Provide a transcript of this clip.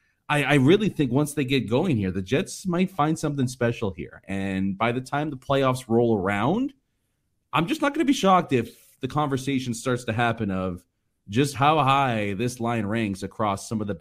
I, I really think once they get going here, the Jets might find something special here. And by the time the playoffs roll around, I'm just not going to be shocked if the conversation starts to happen of just how high this line ranks across some of the